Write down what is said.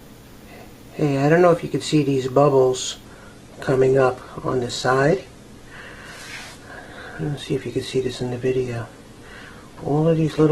Hey, I don't know if you can see these bubbles coming up on the side. Let's see if you can see this in the video. All of these little